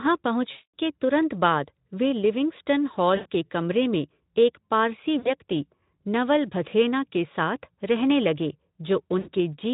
वहां पहुंचने के तुरंत बाद वे लिविंगस्टन हॉल के कमरे में एक पारसी व्यक्ति, नवल भथेना, के साथ रहने लगे जो उनके